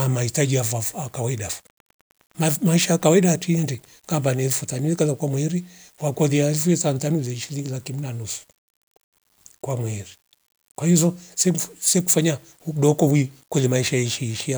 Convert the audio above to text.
maama itaji ya vaafka kawaida vo, mavi masha kawaida yatiende kamba nefuta niu kala kwa mweri wakolia ivwe santanule ishiri lakim na nusu kwa. weri kwanzo siku- sikufanya udokovwi kweli maisha yeshe ishia